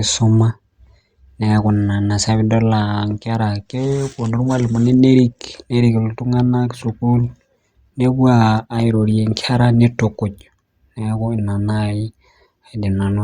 enkisuma, neeku ina sa pidol ah nkera keeponu irmalimuni nerik nerik iltung'anak sukuul, nepuo airorie nkera nitukuj. Neeku ina nai aidim nanu